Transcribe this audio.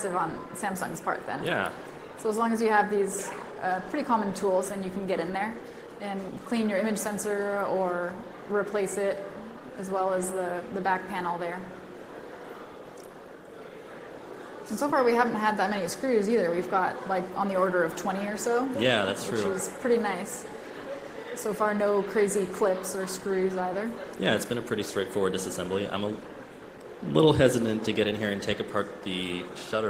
on Samsung's part then. Yeah. So as long as you have these uh, pretty common tools, then you can get in there and clean your image sensor or replace it as well as the, the back panel there. And so far we haven't had that many screws either. We've got like on the order of 20 or so. Yeah, that's which true. Which is pretty nice. So far no crazy clips or screws either. Yeah, it's been a pretty straightforward disassembly. I'm a little hesitant to get in here and take apart the shutter